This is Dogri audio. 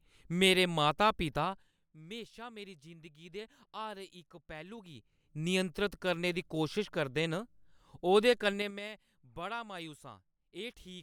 मेरे माता-पिता म्हेशां मेरी जिंदगी दे हर इक पैह्‌लू गी नियंत्रत करने दी कोशश करदे न, ओह्दे कन्नै में बड़ी मायूस आं। एह् ठीक